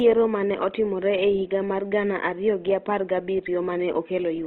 yiero ma ne otimore e higa mar gana ariyo gi apar gabiriyo ma ne okelo